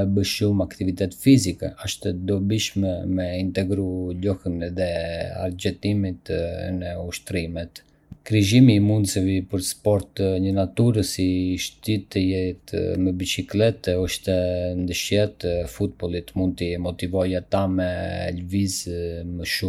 bë më shumë aktivitet fizik, asht e dobishme me integru lojën edhe argëtimin në ushtrimet. Krijimi i mundësive për sport në natyrë, si shëtitjet me biçikletë ose ndeshjet e futbollit, mund t’i motivojë ata me lëvizë më